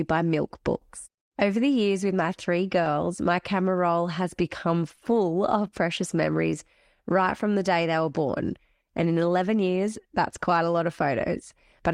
by Milk Books. Over the years with my three girls, my camera roll has become full of precious memories right from the day they were born. And in 11 years, that's quite a lot of photos. But